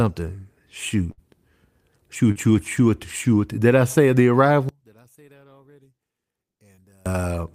something. Shoot. Shoot, shoot, shoot, shoot. Did I say The Arrival? Did I say that already? And uh,